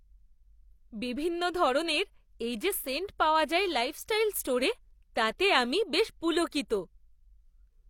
বিভিন্ন ধরনের এই যে সেন্ট পাওয়া যায় লাইফস্টাইল স্টোরে তাতে আমি বেশ পুলকিত!